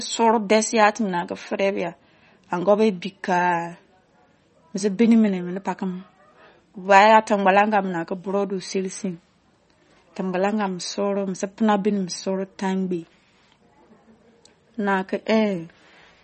suro me fei fe de be biri bo suro an go ke bih ka-a misi bini meh ata gbalq ga buro do seni si afa gbala ga suro brin saw tangbe edina